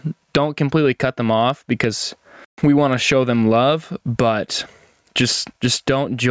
don't completely cut them off because we want to show them love, but just just don't